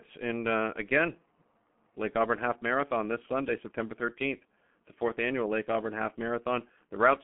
it. And uh, again, Lake Auburn Half Marathon this Sunday, September 13th. It's the fourth annual Lake Auburn Half Marathon. The routes